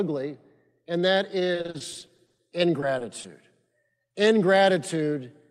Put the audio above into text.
ugly, and that is ingratitude. Ingratitude